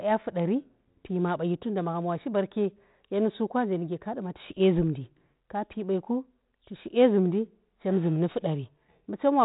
dya fuderi pi ma tunuda magham waa shi baarke ye nusukwa nje nuge ka duma chi dye zumndi, kaa pi bai kutu shi dye zumndi kaapi bai ku tu shi dye zumndi chem zum nu fuderi mbu chem wa